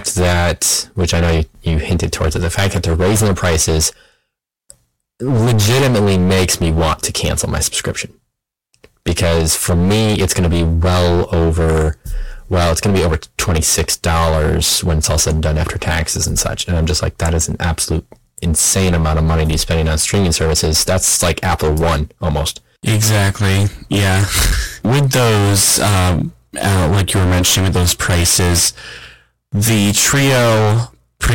that, which I know you, you hinted towards it, the fact that they're raising their prices legitimately makes me want to cancel my subscription because for me it's going to be well over well it's going to be over $26 when it's all said and done after taxes and such and i'm just like that is an absolute insane amount of money to be spending on streaming services that's like apple one almost exactly yeah with those uh, uh, like you were mentioning with those prices the trio